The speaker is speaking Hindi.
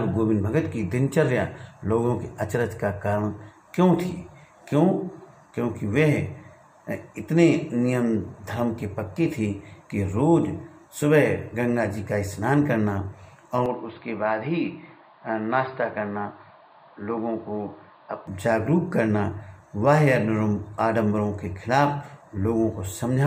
गोविंद भगत की दिनचर्या लोगों के अचरज का कारण क्यों थी क्यों क्योंकि वह इतने नियम धर्म की पक्की थी कि रोज़ सुबह गंगा जी का स्नान करना और उसके बाद ही नाश्ता करना लोगों को अब जागरूक करना वाह्य आडम्बरों के खिलाफ लोगों को समझाना